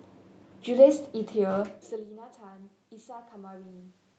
Jules Itier Selena Tan Isa Kamari